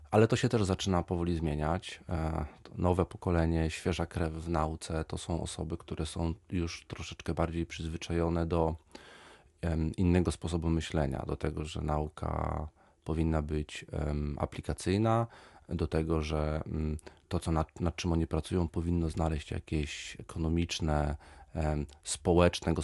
ale to się też zaczyna powoli zmieniać. E, nowe pokolenie, świeża krew w nauce to są osoby, które są już troszeczkę bardziej przyzwyczajone do innego sposobu myślenia, do tego, że nauka powinna być aplikacyjna, do tego, że mm, to, co nad, nad czym oni pracują, powinno znaleźć jakieś ekonomiczne społeczne,